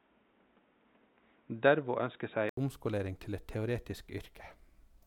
Dervo ønsker seg omskolering til et teoretisk yrke.